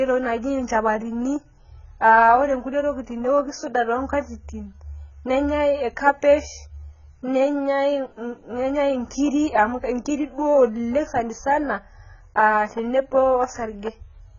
tokitin naji nchapatini aa ore nkulie tokitin neoki suda toonkatitin ,nenyae cabesh, nenyae ,nenyae inkirri amu inkirri duo oleng sanisana aa tenebo orsarge